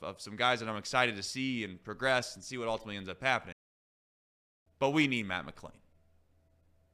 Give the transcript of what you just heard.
of some guys that I'm excited to see and progress and see what ultimately ends up happening. But we need Matt McLain.